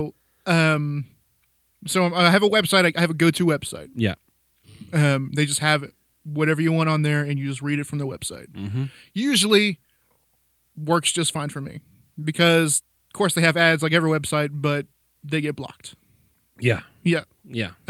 um, so I have a website. I have a go-to website. Yeah. Um, they just have whatever you want on there, and you just read it from the website. Mm-hmm. Usually, works just fine for me because of course they have ads like every website, but they get blocked. Yeah. Yeah. Yeah.